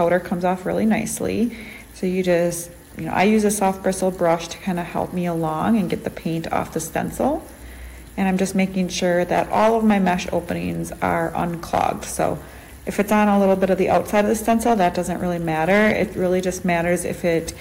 powder comes off really nicely. So you just, you know, I use a soft bristle brush to kind of help me along and get the paint off the stencil. And I'm just making sure that all of my mesh openings are unclogged. So if it's on a little bit of the outside of the stencil, that doesn't really matter. It really just matters if it